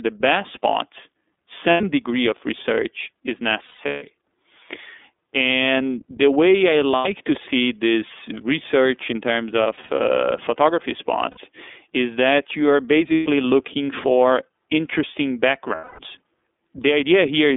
the best spots, some degree of research is necessary. And the way I like to see this research in terms of uh, photography spots is that you are basically looking for interesting backgrounds. The idea here